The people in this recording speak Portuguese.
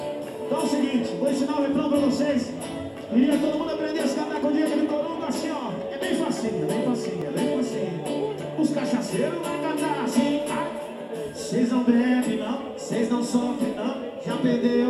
Então é o seguinte, vou ensinar um refrão pra vocês. Queria todo mundo aprender a cantar com o dia de Coronga assim, ó passinha, vem passinha, vem passinha. Os cachaceiros vai cantar assim. Tá? Vocês não bebem, não, vocês não sofrem, não. Já perdeu